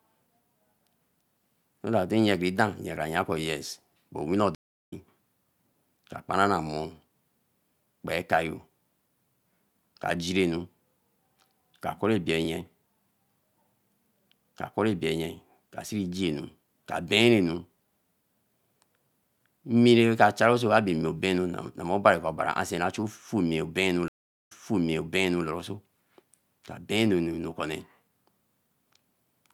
so that tin nye barindan. nye ka neo ko yes bo owinyo Akparan mor. kpe kayo. ka jire anu. ka kori ebie nye. ka kori ebie nye see jie anu. ka bien anu. Mmii ra ka charioso anu obenu. obari a ariso, ka dein enu kone